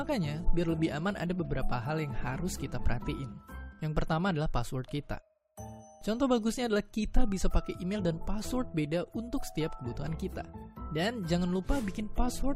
Makanya, biar lebih aman ada beberapa hal yang harus kita perhatiin. Yang pertama adalah password kita. Contoh bagusnya adalah kita bisa pakai email dan password beda untuk setiap kebutuhan kita. Dan jangan lupa bikin password